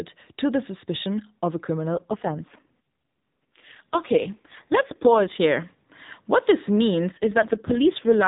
to the suspicion of a criminal offense. Okay, let's pause here. What this means is that the police rely